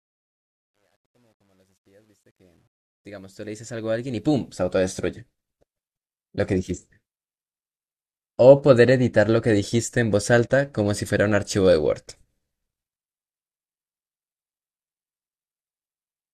Eh, así como, como los espías, viste que, digamos, tú le dices algo a alguien y ¡pum! se autodestruye lo que dijiste. O poder editar lo que dijiste en voz alta como si fuera un archivo de Word.